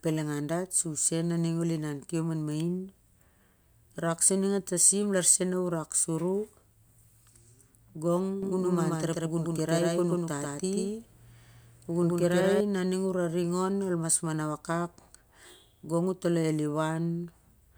pelengau dat su u sen a ning ol inan kiom am main, rak su ning a tasim lar sen na u rak suri gong u numan tar ep pukun kirai kou nuktati, pukuu kirai na ning u raring on, gong u toloi a liwan,